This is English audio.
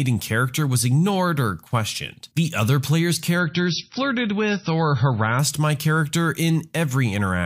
in character was ignored or questioned. The other player's characters flirted with or harassed my character in every every